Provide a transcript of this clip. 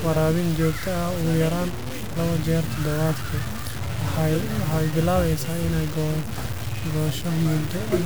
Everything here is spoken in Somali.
waraabin joogto ah, ugu yaraan labo jeer toddobaadkii. Waxay bilaabaysaa inay goosho muddo u